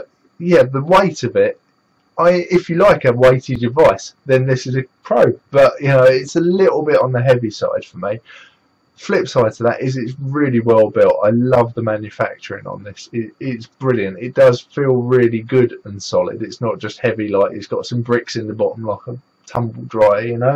yeah, the weight of it I, if you like a weighty device, then this is a pro. But you know, it's a little bit on the heavy side for me flip side to that is it's really well built. I love the manufacturing on this. It, it's brilliant. It does feel really good and solid. It's not just heavy like it's got some bricks in the bottom like a tumble dry. You know,